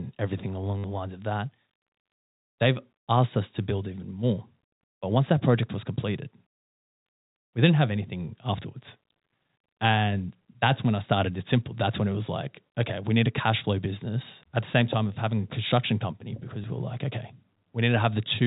everything along the lines of that. They've asked us to build even more, but once that project was completed, we didn't have anything afterwards, and that's when I started It's Simple. That's when it was like, okay, we need a cash flow business at the same time of having a construction company because we were like, okay, we need to have the two